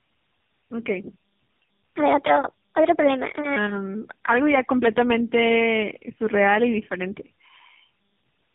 Ok, A ver, otro, otro problema. Am, algo ya completamente surreal y diferente.